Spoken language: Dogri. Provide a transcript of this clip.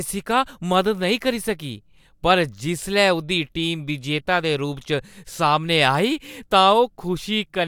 जेसिका मदद नेईं करी सकी पर जिसलै उʼदी टीम विजेता दे रूप च सामनै आई तां ओह् खुशी